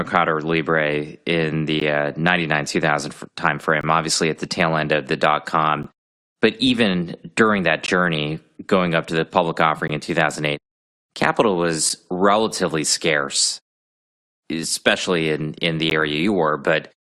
Mercado Libre in the uh, 99 2000 timeframe, obviously at the tail end of the dot com, but even during that journey, going up to the public offering in 2008, capital was relatively scarce, especially in, in the area you were, but